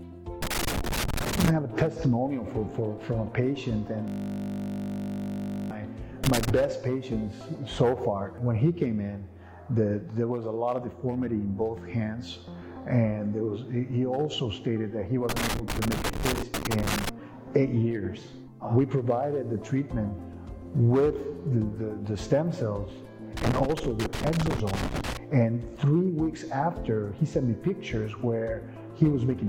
I have a testimonial for, for, from a patient, and, my, my best patients so far. When he came in, that there was a lot of deformity in both hands. And there was, he also stated that he wasn't able to make a fist in eight years. We provided the treatment with the, the, the stem cells and also with exosomes. And three weeks after, he sent me pictures where he was making